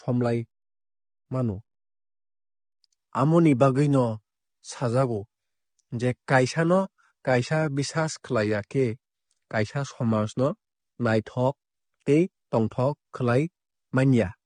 somlai mano. Amoni bagwui no sajago je kaisa no kaisa biswas khlaiya khe kaisa somaj no naithok tei tongthok khlai manya.